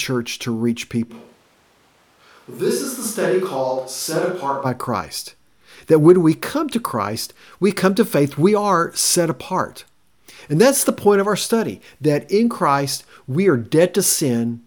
church to reach people. Well, this is the study called Set Apart by Christ. That when we come to Christ, we come to faith, we are set apart. And that's the point of our study that in Christ, we are dead to sin,